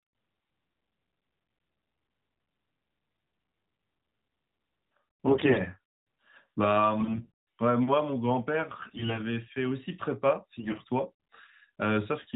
Ok. Bah, hum, ouais, moi, mon grand-père, il avait fait aussi prépa, figure-toi. Euh, sauf qu'il